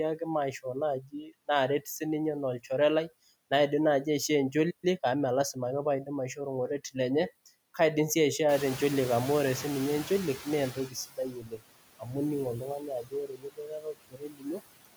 atiaki maishoo naaji naaret siininye enaa olchore lai naindim naai aishoo encholiek amu mee lazima ake paaidim aishoo orng'oret lenye, kaidim sii aishoo ata encholiek amu ore siininye encholiek naa entoki sidai oleng amu ining oltung'ani ajo ore ninye iboitare olchore lino